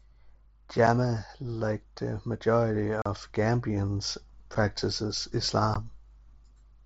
Jammeh, like the majority of Gambians, practices Islam.